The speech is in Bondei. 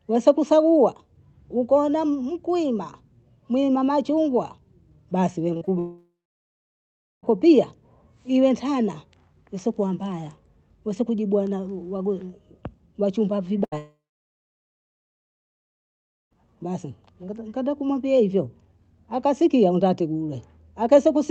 wasio kusagua uko na mkuima muima machungwa, basi we mkubali, yako pia iwe tana isiyokuwa mbaya, usokujibwana wachumba vibaya basi nkaenda kumwambia hivyo, akasikia undatigule, akesekusikia